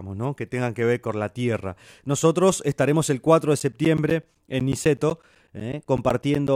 ¿no? que tengan que ver con la tierra. Nosotros estaremos el 4 de septiembre en Niceto ¿eh? compartiendo